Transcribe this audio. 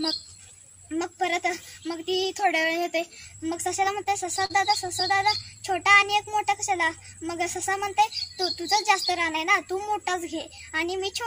मग मग परत मग ती थोड्या वेळ येते मग ससाला म्हणते ससा दादा ससा दादा छोटा आणि एक मोठा कशाला मग ससा म्हणते तू तुझंच जास्त रान आहे ना तू मोठाच घे आणि मी